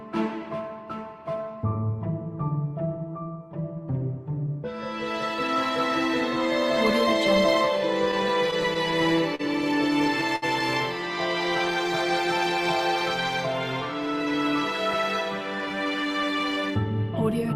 Audio